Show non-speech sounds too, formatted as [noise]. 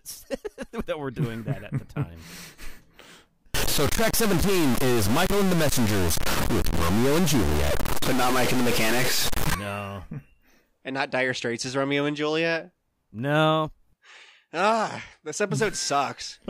that's [laughs] that were doing that at the time. so track seventeen is Michael and the Messengers with Romeo and Juliet, but not Mike and the Mechanics. No. [laughs] and not Dire Straits is Romeo and Juliet? No. Ah, this episode sucks. [laughs]